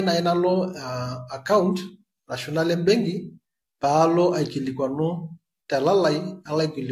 naji nalo account ashu nalo e benki paalo aikilikuanu te lalai nalo aikilikwanu